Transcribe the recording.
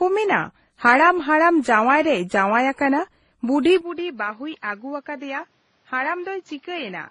ᱢᱮᱱᱟ ᱦᱟᱲᱟᱢ ᱦᱟᱲᱟᱢ ᱡᱟᱶᱟᱭ ᱨᱮᱭ ᱡᱟᱶᱟᱭ ᱟᱠᱟᱱᱟ ᱾ ᱵᱩᱰᱷᱤ ᱵᱩᱰᱷᱤ ᱵᱟᱹᱦᱩᱭ ᱟᱹᱜᱩ ᱟᱠᱟᱫᱮᱭᱟ ᱾ ᱦᱟᱲᱟᱢ ᱫᱚᱭ ᱪᱤᱠᱟᱹᱭᱮᱱᱟ ᱾